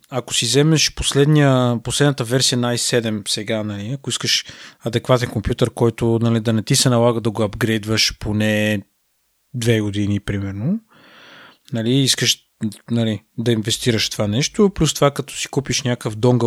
ако си вземеш последната версия на i7 сега, нали, ако искаш адекватен компютър, който нали, да не ти се налага да го апгрейдваш поне две години, примерно, нали, искаш нали, да инвестираш в това нещо, плюс това като си купиш някакъв донгъл